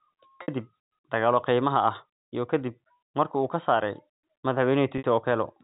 kadib dagaallo kaymaha ah iyo kadib markii uu ka saaray madaxweynaha Tito Okello.